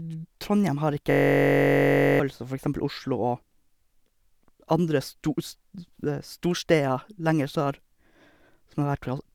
Trondhjem har ikke byfølelse som for eksempel Oslo og andre stos storsteder lenger sør som jeg har vært all